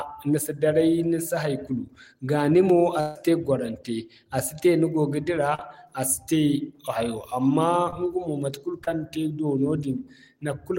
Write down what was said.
ni si daray ni si haikulu. Gaani mo, a si te gwaro'nte. A si te ni go ga dira, a si te hayo amma ɲga mo matekul kaŋ ni te doono din naŋkul